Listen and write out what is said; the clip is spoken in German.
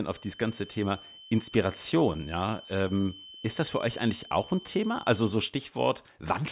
auf dieses ganze Thema Inspiration, ja. Ähm, ist das für euch eigentlich auch ein Thema? Also so Stichwort